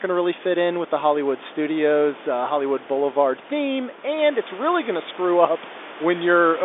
going to really fit in with the Hollywood Studios, uh, Hollywood Boulevard theme, and it's really going to screw up when you're